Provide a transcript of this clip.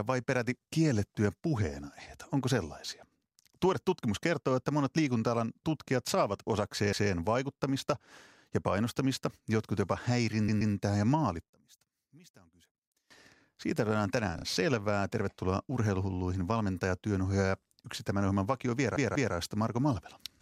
vai peräti kiellettyjä puheenaiheita? Onko sellaisia? Tuore tutkimus kertoo, että monet liikunta tutkijat saavat osakseen vaikuttamista ja painostamista, jotkut jopa häirintää ja maalittamista. Mistä on kyse? Siitä on tänään selvää. Tervetuloa urheiluhulluihin valmentajatyönohjaaja ja yksi tämän ohjelman vakiovieraista Marko Malvela.